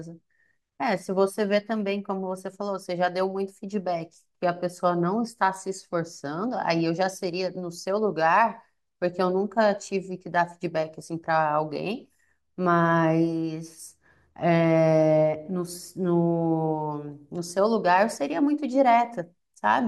É, se você vê também, como você falou, você já deu muito feedback, que a pessoa não está se esforçando, aí eu já seria no seu lugar, porque eu nunca tive que dar feedback assim para alguém, mas é, no, no, no seu lugar eu seria muito direta, sabe?